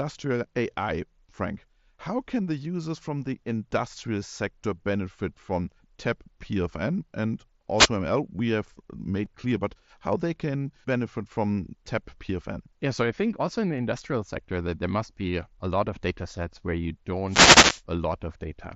Industrial AI, Frank. How can the users from the industrial sector benefit from TEP PFN and AutoML, we have made clear, but how they can benefit from TAP PFN. Yeah, so I think also in the industrial sector that there must be a lot of data sets where you don't have a lot of data.